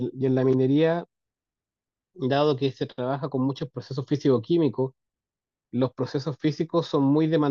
en, y en la minería, dado que se trabaja con muchos procesos físico-químicos, los procesos físicos son muy